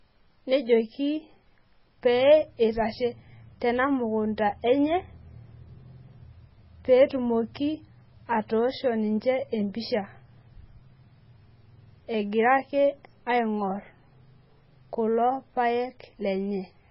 nejoki, peitashe tena mukunda enye, petumoki atosho ninche empisha, engira ake aingorr kulo paek lenye.